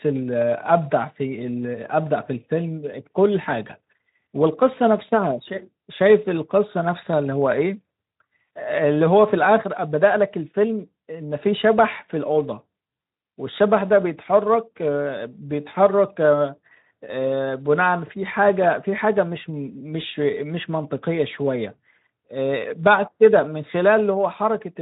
أبدع في ال- أبدع في الفيلم كل حاجة والقصة نفسها شا- شايف القصة نفسها اللي هو إيه اللي هو في الآخر بدأ لك الفيلم إن في شبح في الأوضة والشبح ده بيتحرك آه، بيتحرك آه، آه، بناء في حاجة في حاجة مش مش مش منطقية شوية آه، بعد كده من خلال اللي هو حركة